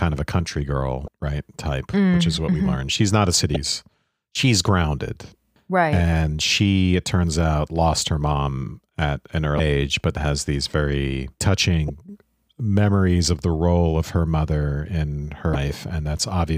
kind of a country girl, right? Type, mm, which is what mm-hmm. we learned. She's not a city She's, she's grounded. Right. And she, it turns out, lost her mom at an early age, but has these very touching memories of the role of her mother in her life. And that's